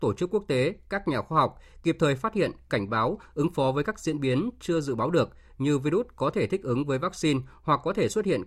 tổ chức quốc tế, các nhà khoa học, kịp thời phát hiện, cảnh báo, ứng phó với các diễn biến chưa dự báo được như virus có thể thích ứng với vaccine hoặc có thể xuất hiện